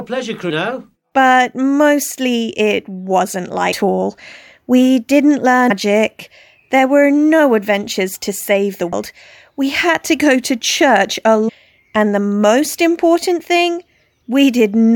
a pleasure cruise, know. But mostly it wasn't like at all. We didn't learn magic. There were no adventures to save the world. We had to go to church a And the most important thing, we did